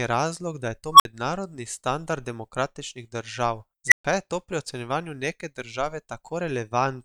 je razlog, da je to mednarodni standard demokratičnih držav, zakaj je to pri ocenjevanju neke države tako relevantno?